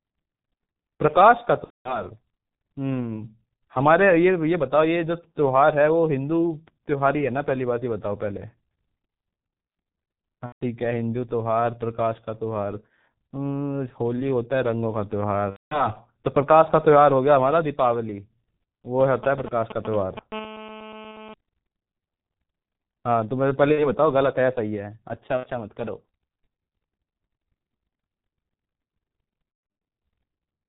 प्रकाश का हम्म हमारे ये ये बताओ ये जो त्योहार है वो हिंदू त्योहार ही है ना पहली बात ये बताओ पहले हाँ ठीक है हिंदू त्योहार प्रकाश का त्योहार हम्म, होली होता है रंगों का त्योहार हाँ तो प्रकाश का त्योहार हो गया हमारा दीपावली वो होता है प्रकाश का त्योहार हाँ तुम मुझे पहले बताओ गलत है या सही है अच्छा अच्छा मत करो